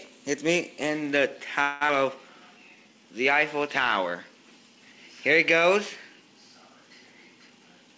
it's me in the tower of the Eiffel Tower. Here it goes.